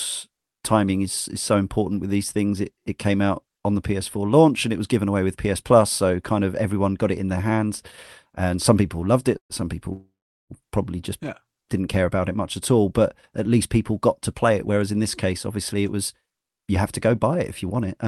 timing is, is so important with these things. It, it came out on the PS4 launch and it was given away with PS Plus, so kind of everyone got it in their hands. And some people loved it, some people probably just yeah. didn't care about it much at all, but at least people got to play it. Whereas in this case, obviously, it was you have to go buy it if you want it.